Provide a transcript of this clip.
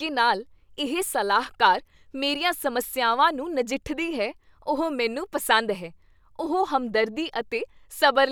ਨਾਲ ਇਹ ਸਲਾਹਕਾਰ ਮੇਰੀਆਂ ਸਮੱਸਿਆਵਾਂ ਨਾਲ ਨਜਿੱਠਦੀ ਹੈ, ਉਹ ਮੈਨੂੰ ਪਸੰਦ ਹੈ। ਉਹ ਹਮਦਰਦੀ ਅਤੇ ਸਬਰ